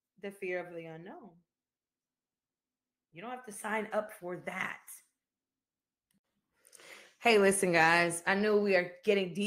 the fear of the unknown. You don't have to sign up for that. Hey, listen, guys, I know we are getting deep